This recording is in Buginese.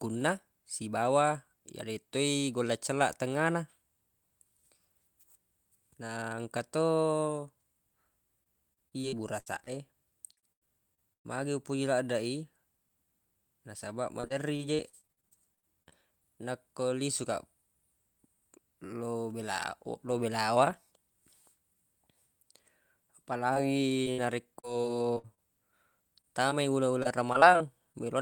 kalukunna sibawa yaleng toi golla cellaq tengnga na na engka to ye burasaq e magi upoji laddeq i nasabaq maderri je nakko lisu kaq lo bela lo belawa apalagi narekko tamai uleng-uleng ramalang melo